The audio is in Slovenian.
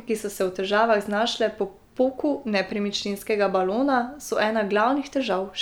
ki so se v težavah znašle po poku nepremičninskega balona, so ena glavnih težav